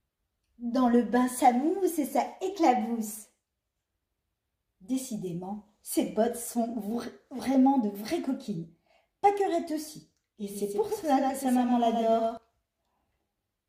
Dans le bain, ça mousse et ça éclabousse. Décidément, ses bottes sont vraiment de vraies coquilles. Paquerette aussi. Et c'est pour cela que sa maman l'adore.